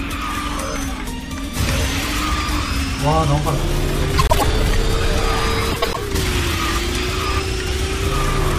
와 너무 빨라